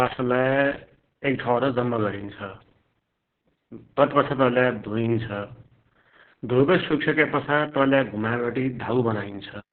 कपासलाई एक ठौर जम्मा गरिन्छ । ततिपाछा तैलाई धोइन्छ । धोयवटी सुकिसक्यापाछा, तैलाई धुमाइबटी धागो बनाइन्छ ।